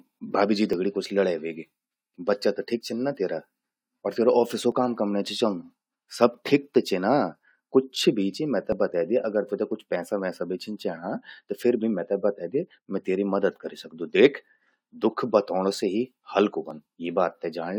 भाभी जी दग ड़ि कुछ लड़ै व्हेगि? बच्चा त ठिक छिन ना त्येरा? अर त्येरु ऑफिसो काम कमण्ये चि चलणू? सब ठिक त चि ना? कुच्छ भी चि मेते बते द्ये अगर त्वेते पैसा भि छिन चैंणा, त फिर भि मेते बतै द्ये। मैं त्योरि मदद करि सकदू, देख दुख बतौण से ही हल्कु व्हंद। यीं बात ते जाण